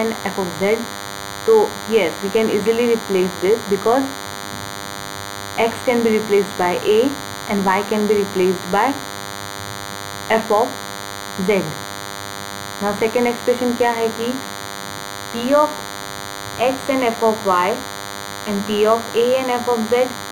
and f of z. So yes, we can easily replace this because x can be replaced by a and y can be replaced by f of z. Now second expression kya hai ki p of x and f of y and P of A and F of Z